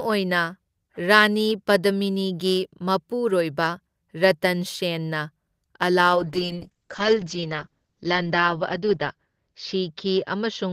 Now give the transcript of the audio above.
ꯑꯣꯏꯅ, ꯔꯥꯅꯤ ꯄꯗꯃꯤꯅꯤꯒꯤ ꯃꯄꯨꯔꯣꯏꯕ ꯔꯇꯟ ꯁꯦꯟꯅ ꯑꯂꯥꯎꯗꯗꯤꯟ ꯈꯜꯖꯤꯅ ꯂꯥꯟꯗꯥꯕ ꯑꯗꯨꯗ ꯁꯤꯈꯤ, ꯑꯃꯁꯨꯡ